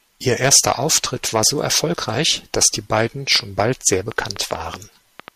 Ihr erster Auftritt war so erfolgreich, dass die beiden schon bald sehr bekannt waren.